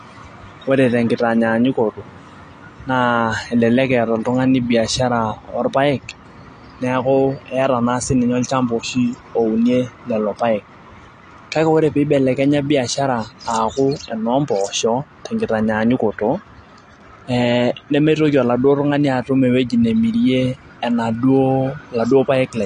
ore tenkitanyaanyukoto. naa elelek eeta oltungani biashara oorpaek neeku keeta naa sii ninye olchampa oshi, ounie lelo paek. kale ore pee eibelekenya biashara aaku enoo mpoosho te nkitanyaanyukoto ee nemeitoki oladuoo tungani atum ewueji nemirie enaduoo paek